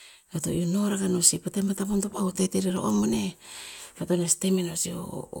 eo to iuh noh rakah no sih. Po tem atavon to hutet erer po o boneh, eo to nes temeno sih o-